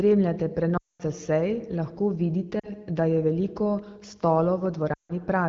spremljate prenose sej, lahko vidite, da je veliko stolov v dvorani